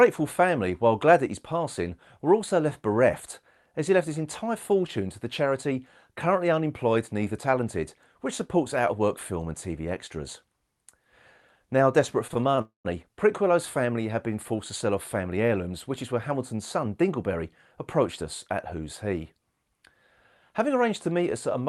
grateful family, while glad at his passing, were also left bereft, as he left his entire fortune to the charity Currently Unemployed Neither Talented, which supports out of work film and TV extras. Now, desperate for money, Prickwillow's family had been forced to sell off family heirlooms, which is where Hamilton's son, Dingleberry, approached us at Who's He. Having arranged to meet us at a